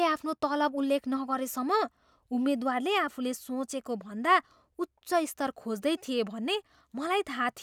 आफ्नो तलब उल्लेख नगरेसम्म उम्मेद्वारले आफूले सोचेको भन्दा उच्च स्तर खोज्दै थिए भन्ने मलाई थाहा